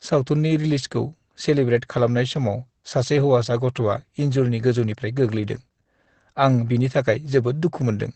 सावथुननि रिलिजखौ सेलेब्रेट खालामनाय समाव सासे हौवासा गथ'आ इनजुरनि गोजौनिफ्राय गोग्लैदों। आं बिनि थाखाय जोबोद दुखु मोनदों।